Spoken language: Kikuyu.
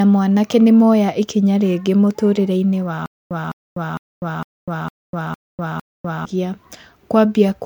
mwanake nĩmoya ikinya rĩngĩ mũtũrĩre-inĩ wao. nĩkuonanagia kwambia